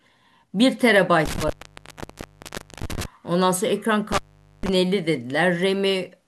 Bir terabayt Ondan sonra ekran 3050 dediler. RAM'i